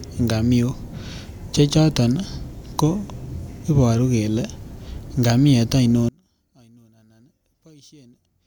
ngamiok chechoton ko iboru kelee ngamiet ainon ainon anan boishen